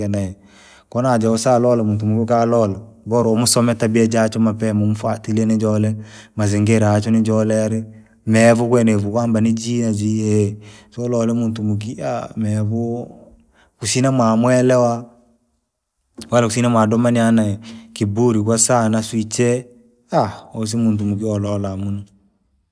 ulekane, koo najosalalo muntu mu- ukalole, volo musoma tabia jachwe mapema umfwatilie nijole, mazingira achwe nunjolele. Mevukwe nivu kwamba ninjinzie, solole muntu mukia! Mevuu, usina mwamwelewa, wala usina mwadomanyanee, kiburi kwasana suichee, usine muntu jolola